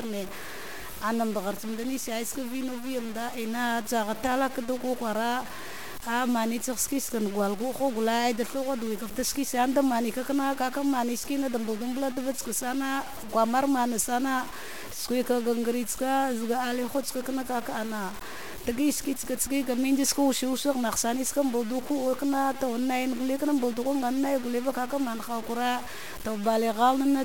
shine anam ghartsamamd tsumca unuviga manda ena tsagha takg ko kwara he manetsagb sakan gul kwanda har gule da da weka sake sane da maneva ka kana amanka kana ma shikina da mbadatsake sara kamarmana bana, gagangnetsaka ga alarhutsa ka na tegishika, tsa ka matsisaka as wusu wasa nagha shine nisaka mba du kagha kama, nargufe kana nga naighua ka ma hakane, to balghaha